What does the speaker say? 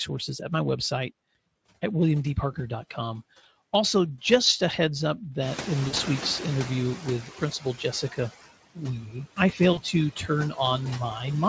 resources at my website at williamdparker.com. Also, just a heads up that in this week's interview with Principal Jessica we, I failed to turn on my